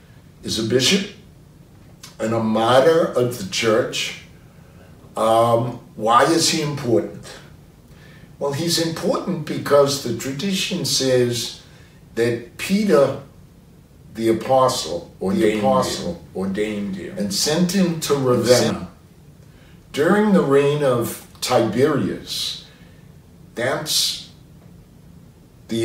is a bishop and a martyr of the church. Um, why is he important? Well, he's important because the tradition says that Peter the apostle ordained him and sent him to Ravenna during the reign of Tiberius. That's the